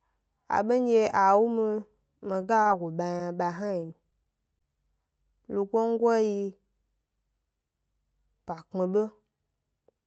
abendye a wu mi, mi ga go ba yna ba hna n. Lugongo yi, 'pa kpmi 'be,